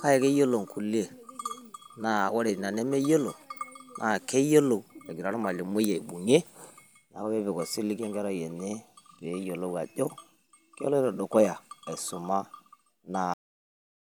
kake keyiolo ikulie, naa ore ina nemeyiolo naa keyiolou egira oramalomui aibung'ie, nepik osilingi enkerai enye pee eyiolounajo keloita dukuya aisuma naa